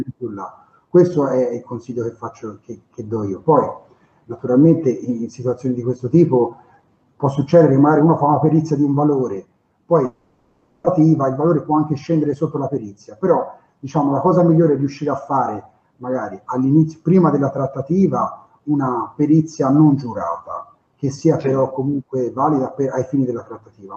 okay. questo è il consiglio che faccio, che, che do io. Poi, Naturalmente in situazioni di questo tipo può succedere che magari uno fa una perizia di un valore, poi trattativa il valore può anche scendere sotto la perizia, però diciamo la cosa migliore è riuscire a fare magari all'inizio, prima della trattativa una perizia non giurata, che sia però comunque valida per, ai fini della trattativa.